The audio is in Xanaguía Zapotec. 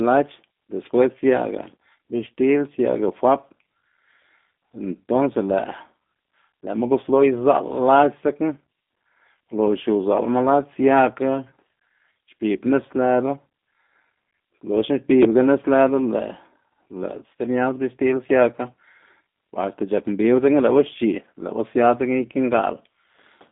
lac̲h̲, despues siaga bixtil siaga fab entonce lë' lë'ma guslo iza'l lac̲h̲ dzekna ulox uza'lma lac̲h̲ siaka xbib nis lëdu loxna xbibaga nis lëdu, lë' lë' stib ñas bixtil siaka axta c̲h̲akmbiwu dzekna lë'wu xc̲h̲i' lë'wu sia dzekna ikinga'